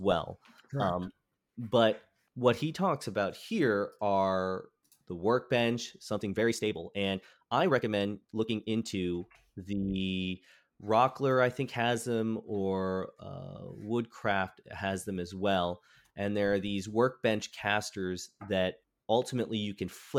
well. Um, but what he talks about here are the workbench, something very stable, and I recommend looking into the Rockler, I think, has them, or uh, Woodcraft has them as well. And there are these workbench casters that ultimately you can flip